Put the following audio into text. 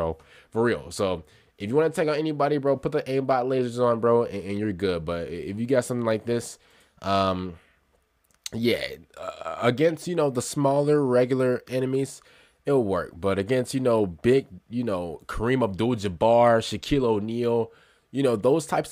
bro, for real. So if you want to take out anybody, bro, put the aimbot lasers on, bro, and, and you're good. But if you got something like this, um, yeah, uh, against you know the smaller regular enemies, it'll work. But against you know big, you know Kareem Abdul-Jabbar, Shaquille O'Neal you know those types